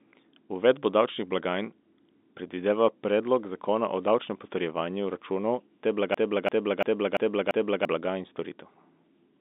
Uvedbo davčnih blagajn predvideva predlog zakona o davčnem potrjevanju računov, te blagajne blaga in storitev.